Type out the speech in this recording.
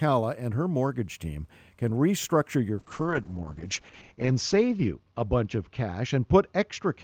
Calla and her mortgage team can restructure your current mortgage and save you a bunch of cash and put extra